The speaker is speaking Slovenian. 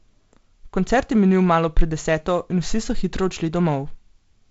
Koncert je minil malo pred deseto, in vsi so hitro odšli domov.